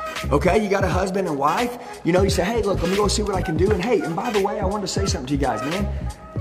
Okay, you got a husband and wife. You know, you say, hey, look, let me go see what I can do. And hey, and by the way, I wanted to say something to you guys, man.